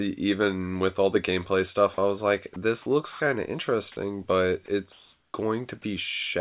Even with all the gameplay stuff, I was like, this looks kind of interesting, but it's going to be